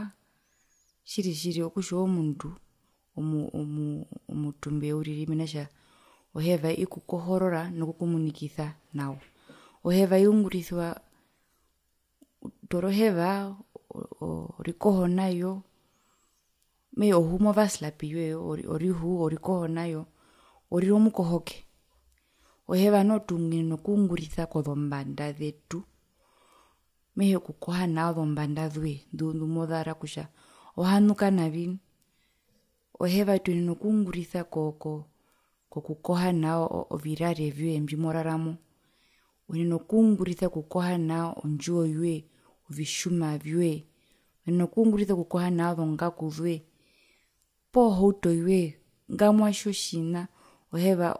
tjiri tjiri okutja ove omundu omutumbe uriri mena rokutja oheva ikukohorora nokukumunikisa nawa, oheva iungurisiwa oo otoora oheva oo orikoho nayo mehee ohu momawaslapi yoye orikoho nayo mehee orire okukohoke, oheva noho tuyenena okungurisa kozombanda zetu mehee okukoha nao zombanda zoe ndumozara kutja ohanuka navi nuu, oheva tuyenena okungurisa ko ko kokukoha nao virare vyoe mbimoraramo uyenena okungurisa okukoha nao ndjiwo yoe ovitjuma vyoe uyenena okungurisa okukoha nao zongaku zoe ohauto yoe ngamwa itjo tjina oheva